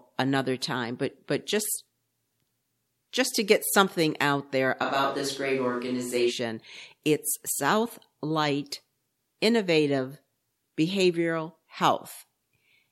another time. But but just just to get something out there about this great organization, it's South Light Innovative Behavioral Health,